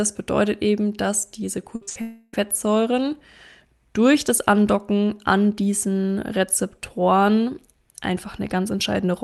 Das bedeutet eben, dass diese kurzkettigen Fettsäuren durch das Andocken an diesen Rezeptoren einfach eine ganz entscheidende